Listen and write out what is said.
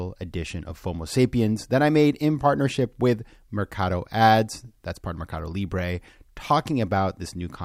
edition of FOMO Sapiens that I made in partnership with Mercado Ads, that's part of Mercado Libre, talking about this new